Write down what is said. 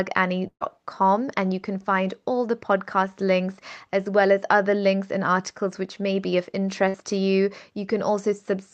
and you can find all the podcast links as well as other links and articles which may be of interest to you. You can also